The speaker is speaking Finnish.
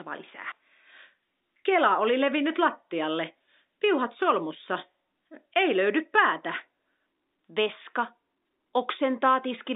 lisää. Kela oli levinnyt lattialle, piuhat solmussa. Ei löydy päätä. Veska oksentaa tiskille